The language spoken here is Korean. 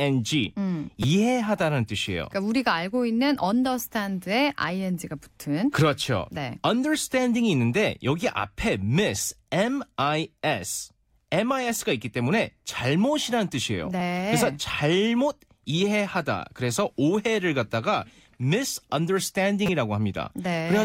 N G 음. 이해하다는 뜻이에요. 그러니까 우리가 알고 있는 understand에 ing가 붙은. 그렇죠. 네. understanding이 있는데 여기 앞에 miss M I S MIS가 있기 때문에 잘못이라는 뜻이에요. 네. 그래서 잘못 이해하다. 그래서 오해를 갖다가 misunderstanding이라고 합니다. 네.